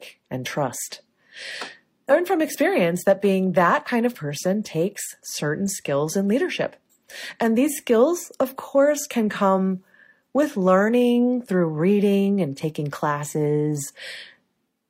and trust. learned from experience that being that kind of person takes certain skills in leadership. And these skills, of course, can come with learning through reading and taking classes,